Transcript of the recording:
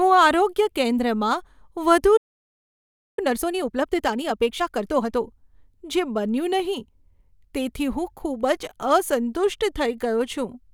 "હું આરોગ્ય કેન્દ્રમાં વધુ નર્સોની ઉપલબ્ધતાની અપેક્ષા કરતો હતો જે બન્યું નહીં, તેથી હું ખૂબ જ અસંતુષ્ટ થઈ ગયો છું".